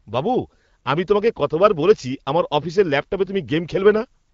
বাবু, আমি তোমাকে কতবার বলেছি, আমার অফিসের ল্যাপটপে তুমি গেম খেলবে না?